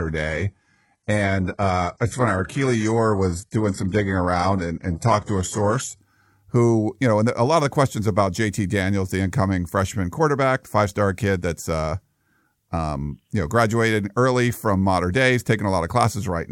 Saturday, and uh, it's funny, Keely Eure was doing some digging around and, and talked to a source who, you know, and a lot of the questions about JT Daniels, the incoming freshman quarterback, five star kid that's, uh, um, you know, graduated early from Mater Dei, taking a lot of classes right